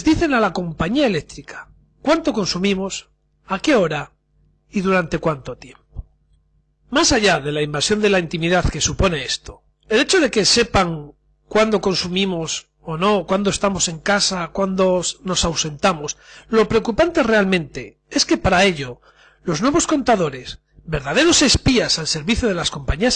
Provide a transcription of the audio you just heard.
dicen a la compañía eléctrica cuánto consumimos, a qué hora y durante cuánto tiempo. Más allá de la invasión de la intimidad que supone esto, el hecho de que sepan cuándo consumimos o no, cuándo estamos en casa, cuándo nos ausentamos, lo preocupante realmente es que para ello los nuevos contadores verdaderos espías al servicio de las compañías